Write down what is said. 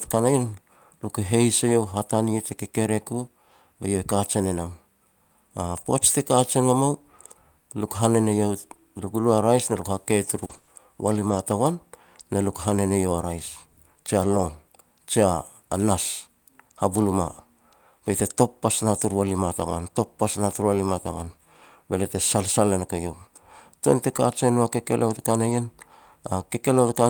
te ka na ien, lia ku heis eiou hatane te kekerek u be eiau e kajen e nam. A poaj te kajen ua mou, lia ku hanen eiou, lia ku lu a rais ne luk hakei ia turu walima tagoan, ne luk hanen eiau a rias jia long, jia nas, habuluma, be te top pas na turu walima tagoan, top pas na turu walima tagoan, be lia te salsal e nouk eiau. Tuan te kajen u a kekeleo te ka na ien, a kekeleo te ka